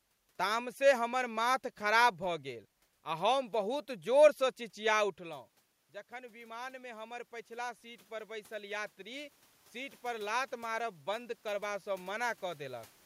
तामसे हमर माथ खराब भऽ गेल आ हम बहुत जोरसँ चिचिया उठलहुँ जखन विमानमे हमर पछिला सीट पर बैसल यात्री, सीट पर लात मारब बन्द करबासँ मना कऽ देलक।